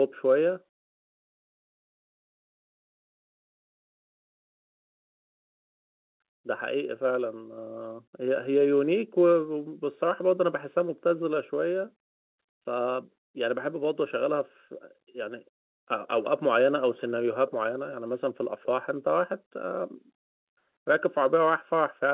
شوية ده حقيقي فعلا آه، هي هي يونيك وبالصراحة برضه أنا بحسها مبتذلة شوية ف يعني بحب برضه أشغلها في يعني أ- أوقات معينة أو سيناريوهات معينة يعني مثلا في الأفراح أنت واحد آه، راكب في عربية ورايح فرح